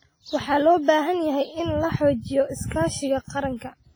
Waxa loo baahan yahay in la xoojiyo iskaashiga qaranka.